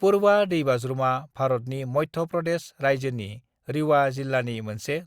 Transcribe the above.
पुरवा दैबाज्रुमा भारतनि मध्य प्रदेश रायजोनि रीवा जिल्लानि मोनसे